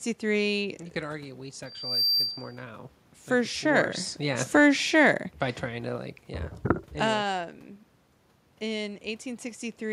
1863, you could argue we sexualize kids more now for like, sure worse. yeah for sure by trying to like yeah anyway. um in 1863